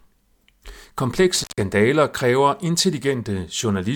Komplekse skandaler kræver intelligente journalister,